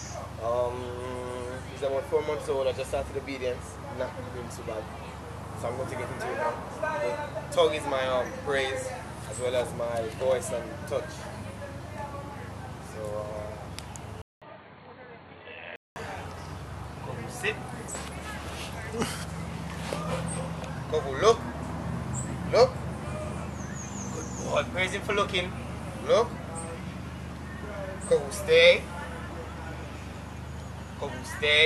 Um, he's about four months old. I just started obedience. Not doing too bad. So I'm going to get into it now. tug is my um, praise as well as my voice and touch. So, uh, yeah. Come sit. Come look. Look. Good boy. Praise him for looking. Look. Go stay. Go stay.